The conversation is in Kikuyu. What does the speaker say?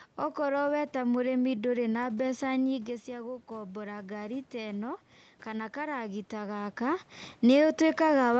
okorwo weta mũrĩmi ndũrĩ na mbeca nyingĩ cia gũkombora ngari ta ĩno kana karagita gaka, nĩũtwĩkaga